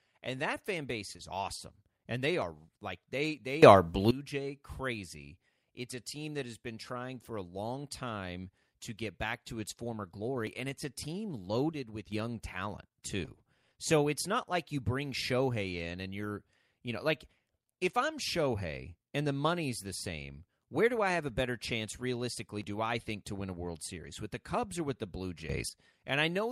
and that fan base is awesome. And they are like they they are Blue Jay crazy it's a team that has been trying for a long time to get back to its former glory, and it's a team loaded with young talent too. So it's not like you bring Shohei in and you're, you know, like if I'm Shohei and the money's the same, where do I have a better chance realistically do I think to win a World Series with the Cubs or with the Blue Jays? And I know